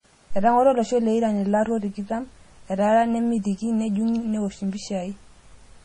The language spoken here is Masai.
Etang'oro olosho le iran ilaruok tikitam, etaara nemitiki nejing'u neosh impishai